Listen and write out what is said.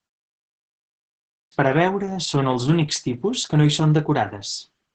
per a veure són els únics tipus que no hi són decorades.